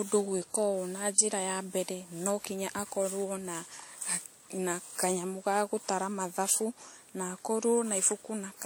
mũndũ gwĩka ũũ na njĩra ya mbere no nginya akorwo na, na kanyamu ga gũtara mathabu na akorwo na ibuku na